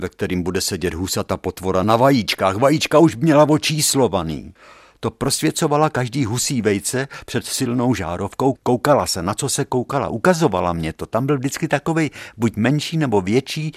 ve kterým bude sedět husata potvora na vajíčkách. Vajíčka už měla očíslovaný. To prosvěcovala každý husí vejce před silnou žárovkou, koukala se, na co se koukala, ukazovala mě to. Tam byl vždycky takovej buď menší nebo větší